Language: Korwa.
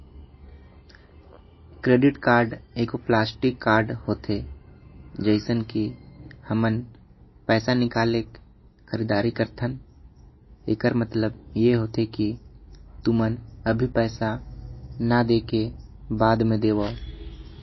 Credit card एक plastic card होते। जैसे की हमन पैसा निकले के खरीदारी करतन। एकर मतलब ए होते की तुमान अभी पैसा न देके। बाद में देवो